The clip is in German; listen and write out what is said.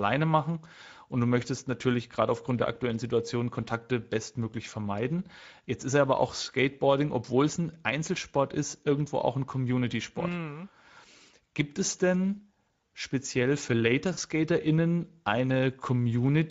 alleine machen und du möchtest natürlich gerade aufgrund der aktuellen Situation Kontakte bestmöglich vermeiden. Jetzt ist er aber auch Skateboarding, obwohl es ein Einzelsport ist, irgendwo auch ein Community-Sport. Mhm. Gibt es denn speziell für Later SkaterInnen eine Community,